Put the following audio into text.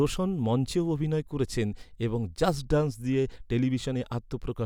রোশন মঞ্চেও অভিনয় করেছেন এবং ‘জাস্ট ডান্স’ দিয়ে টেলিভিশনে আত্মপ্রকাশ